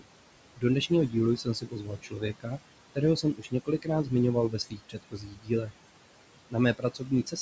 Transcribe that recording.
Do dnešního dílu jsem si pozval člověka, kterého jsem už několikrát zmiňoval ve svých předchozích dílech. Na mé pracovní cestě